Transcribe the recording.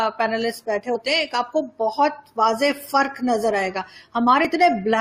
panelist बैठे होते हैं एक आपको बहुत वाज फ़र्क नज़र आएगा हमारे इतने